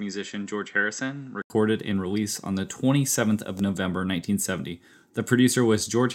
musician George Harrison, recorded and released on the 27th of November 1970. The producer was George